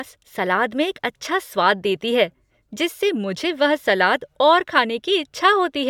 सलाद में एक अच्छा स्वाद देती है जिससे मुझे वह सलाद और खाने की इच्छा होती